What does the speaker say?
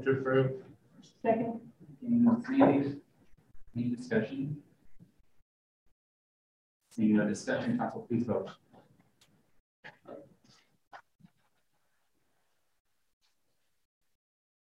to approve. Second. Any more committees? Any discussion? Seeing no discussion, council please vote.